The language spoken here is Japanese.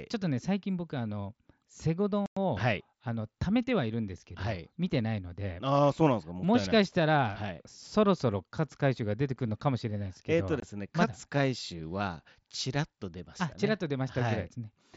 い、ちょっとね最近僕あのセゴ丼を、はい、あの貯めてはいるんですけど、はい、見てないのでああそうなんですかもしかしたら、はい、そろそろ勝海舟が出てくるのかもしれないですけどえっ、ー、とですね勝海舟はちらっと出ました、ね、あちらっと出ましたぐらいですね、